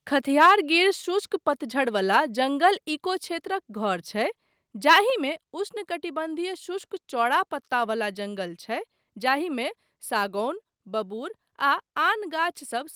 खथियार गिर शुष्क पतझड़ वाला जङ्गल इकोक्षेत्रक घर छै, जाहिमे उष्णकटिबन्धीय शुष्क चौड़ा पत्ता वला जङ्गल छै जाहिमे सागौन, बबूर, आ आन गाछ सब